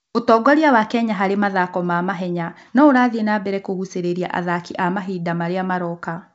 Ũtongoria wa Kenya harĩ mathako ma mahenya no ũrathiĩ na mbere kũgucĩrĩria athaki a mahinda marĩa maroka.